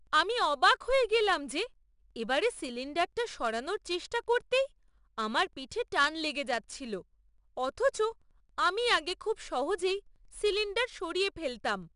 আমি অবাক হয়ে গেলাম যে এবারে সিলিণ্ডারটা সরানোর চেষ্টা করতেই আমার পিঠে টান লেগে যাচ্ছিল, অথচ আমি আগে খুব সহজেই সিলিণ্ডার সরিয়ে ফেলতাম!